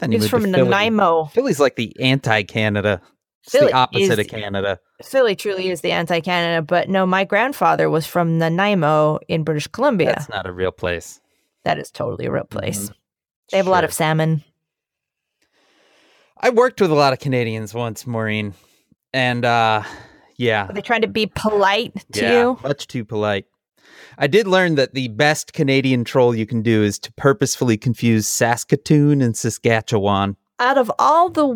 Then he was from Philly. Nanaimo. Philly's like the anti Canada. It's Philly the opposite is, of Canada. Philly truly is the anti Canada, but no, my grandfather was from Nanaimo in British Columbia. That's not a real place. That is totally a real mm-hmm. place. Mm-hmm. They have sure. a lot of salmon. I worked with a lot of Canadians once, Maureen. And uh yeah. Are they trying to be polite to yeah, you? Much too polite. I did learn that the best Canadian troll you can do is to purposefully confuse Saskatoon and Saskatchewan. Out of all the